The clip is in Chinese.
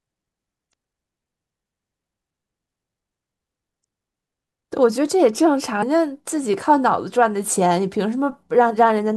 对我觉得这也正常，家自己靠脑子赚的钱，你凭什么不让让人家